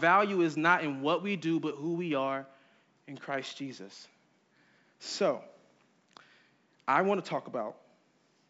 value is not in what we do, but who we are in Christ Jesus. So. I want to talk about